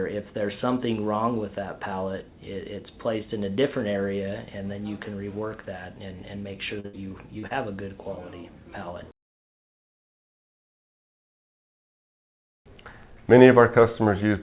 if there's something wrong with that pallet, it, it's placed in a different area and then you can rework that and, and make sure that you, you have a good quality pallet. Many of our customers use